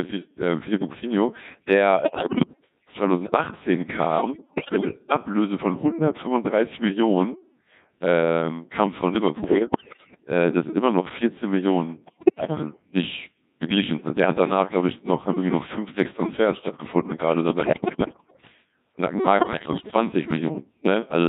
hier äh, Filippo Coutinho, der ähm, 2018 kam für eine Ablöse von 135 Millionen, ähm, kam von Liverpool. Äh, da sind immer noch 14 Millionen äh, nicht beglichen. Und der hat danach, glaube ich, noch, haben irgendwie noch fünf, sechs Transfers stattgefunden und gerade ist er bei Aston Villa. Und hat einen Marktwert von 20 Millionen. Ne? Also